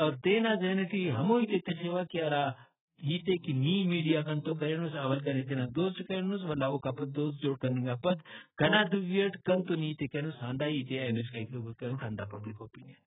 اور تینا ذہن ٹی ہمو ہیتے تخوہ کہ ہرا ہیتے کہ نی میڈیا کنتو کرینس اول کنے تینا دوست جوڑ کرینس ولدا اوکا پد دوست جوڑ کننگا پد کنا دُوی اٹ کنتون ہیتے کرینس ہندا ہیتے اینو اسکا ای قبول کرینٹ ہندا پبلک اوپنیئن اے۔